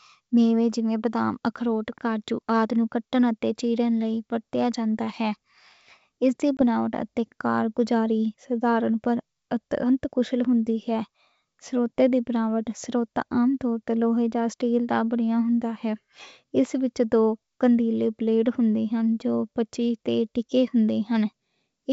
میوے جیویں بادام، اخروٹ، کاجو، آدنوں، کٹن اتے جیرن لئی پتیاں جانتا ہے۔ اس دی بناوٹ اتکار گزاری سادھارن پرنتو کوشل ہندی ہے۔ سوؤتے دی بناوٹ سوؤتہ عام توٹھے لوہے جستی لِدا بنی آندا ہے۔ اس وچ دو کندیلے بلیڈ ہندی ہے جو پچّی تے ٹکے ہندی ہے۔